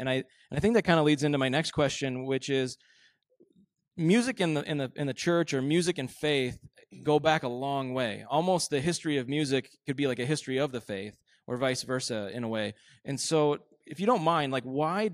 I and I think that kind of leads into my next question, which is music in the in the in the church or music and faith go back a long way. Almost the history of music could be like a history of the faith, or vice versa in a way. And so if you don't mind, like why